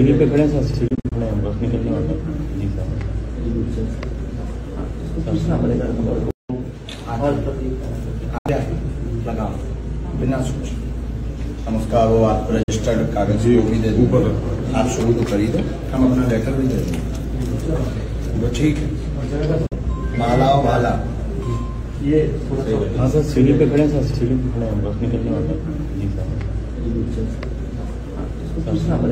सीढ़ी पे खड़े हैं सर सीढ़ी पे खड़े हैं बस निकलने वाले जी सर नमस्कार वो आप रजिस्टर्ड कागज जी भी ऊपर आप शुरू तो करी दो हम अपना लेटर भी दे देंगे वो ठीक माला वाला ये हाँ सर सीढ़ी पे खड़े हैं सर सीढ़ी पे खड़े हैं बस निकलने वाले जी सर